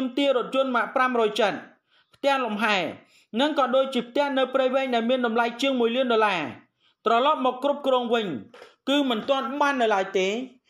មទាររថយន្តម៉ាក500ចិនផ្ទះលំហែនិងក៏ដូចជាផ្ទះនៅព្រៃវែងដែលមានតម្លៃជាង1លានដុល្លារ ត្រឡប់មកគ្រប់គ្រងវិញ គឺមិនទាន់បាននៅឡើយទេ